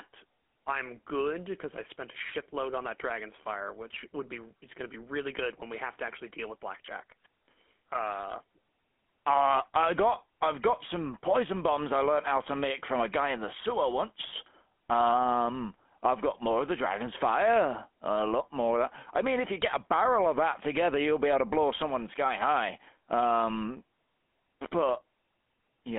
I'm good because I spent a shitload on that Dragon's Fire, which would be is going to be really good when we have to actually deal with blackjack. Uh, uh, I got I've got some poison bombs I learned how to make from a guy in the sewer once. Um, I've got more of the dragon's fire, a lot more of that. I mean, if you get a barrel of that together, you'll be able to blow someone sky high. Um, but yeah,